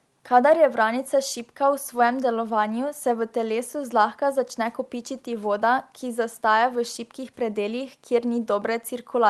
Kadar je vranica šibka v svojem delovanju, se v telesu zlahka začne kopičiti voda, ki zastaja v šibkih predelih, kjer ni dobre